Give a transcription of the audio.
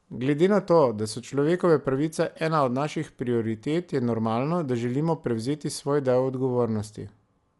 Glede na to, da so človekove pravice ena od naših prioritet, je normalno, da želimo prevzeti svoj del odgovornosti.